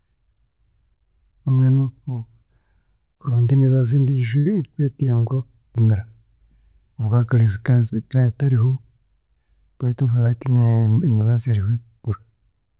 Mbwenu o- oronda emibazi endiijo e-. Obwakare zika zikyatariho bitu obwahati emibazi eriho y'okugura.